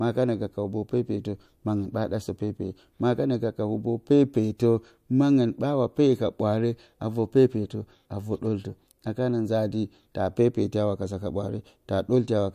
Ma kana gǝ ka hubo pepetǝ, mangɨn ɓa ɗa sǝ pepeye. Ma kana gǝ ka hubo pepetǝ, mangɨn ɓawa peyo ka ɓwaare a vor pepetǝ, a vor ɗoltǝ. A kana nza a dɨ. taa pepeti a wakasa ka ɓwaare, taa ɗolti a